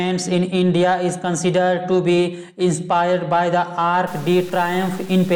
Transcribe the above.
in India is considered to be inspired by the Arc de Triomphe in